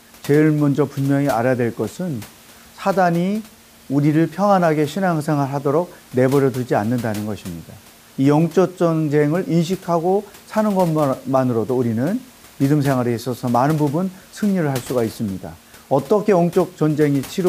제일 먼저 분명히 알아야 될 것은 사단이 우리를 평안하게 신앙생활 하도록 내버려 두지 않는다는 것입니다. 이 영적 전쟁을 인식하고 사는 것만으로도 우리는 믿음 생활에 있어서 많은 부분 승리를 할 수가 있습니다. 어떻게 영적 전쟁이